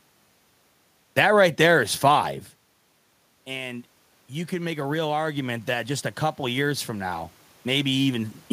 that right there is five. And you can make a real argument that just a couple years from now, maybe even,